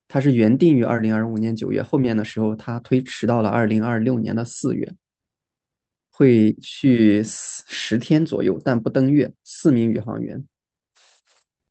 它是原定于二零二五年九月，后面的时候它推迟到了二零二六年的四月，会去十天左右，但不登月。四名宇航员，